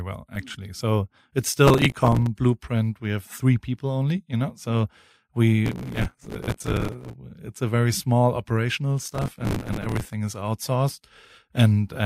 well actually. So it's still ecom blueprint. We have three people only, you know. So we yeah, it's a it's a very small operational stuff, and and everything is outsourced. And